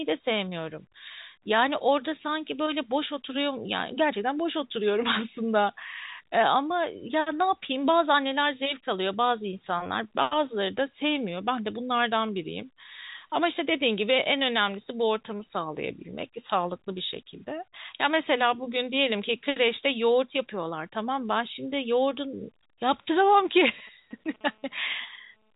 de sevmiyorum. Yani orada sanki böyle boş oturuyorum. Yani gerçekten boş oturuyorum aslında. E, ama ya ne yapayım? Bazı anneler zevk alıyor, bazı insanlar, bazıları da sevmiyor. Ben de bunlardan biriyim. Ama işte dediğin gibi en önemlisi bu ortamı sağlayabilmek, sağlıklı bir şekilde. Ya mesela bugün diyelim ki kreşte yoğurt yapıyorlar tamam ben şimdi yoğurdun yaptıramam ki.